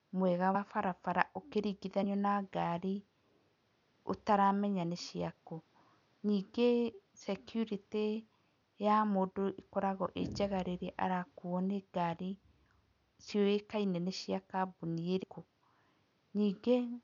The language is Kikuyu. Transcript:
mwega barabara ũkĩringithanio na ngari ũtaramenya nĩ cia kũũ. Ningĩ security ya mũndũ ĩkoragwo ĩrĩ njega rĩrĩa mũndũ arakuo nĩ ngari ciũĩkaine nĩcia kamboni ĩrĩkũ. Ningĩ